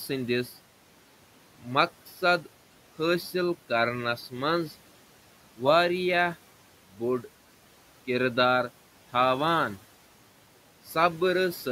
مقصد حٲصِل کرنس منٛز اکھ اَہَم عنصر تِکیازِ یہِ چھُ تۄہہِ پابند روزنس